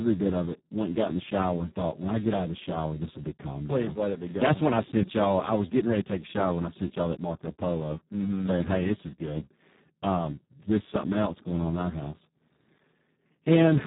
every bit of it. Went and got in the shower and thought, when I get out of the shower, this will be calm down. Please let it be. Gone. That's when I sent y'all. I was getting ready to take a shower when I sent y'all that Marco Polo mm-hmm. saying, "Hey, this is good. Um, this is something else going on in our house." And